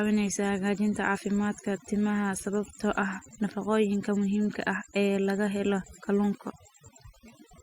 caawisaa hagaajinta caafimaadka timaha sababtoo ah nafaqooyinka muhiimka ah ee laga helo kalluunka.